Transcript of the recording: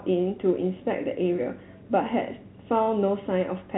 in to inspect the area but has found no sign of